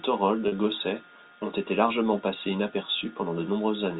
Thorold Gosset ont été largement passés inaperçus pendant de nombreuses années.